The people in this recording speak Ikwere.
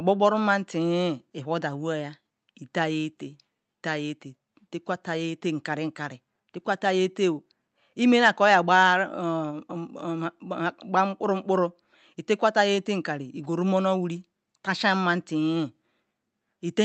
ogboboruu matiyin ita yatal itakwata nu cani cari imennaya a oya gba nukpo rokporo itakwata ya nkari iguru mo nowiri tasan mmatiyin